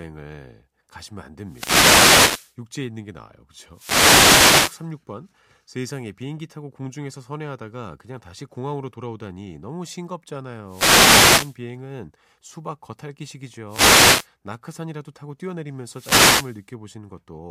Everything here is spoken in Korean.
여행을 가시면 안 됩니다. 육지에 있는 게 나아요, 그렇죠? 4636번 세상에 비행기 타고 공중에서 선회하다가 그냥 다시 공항으로 돌아오다니 너무 싱겁잖아요. 그런 비행은 수박 겉핥기식이죠. 낙하산이라도 타고 뛰어내리면서 짜릿함을 느껴보시는 것도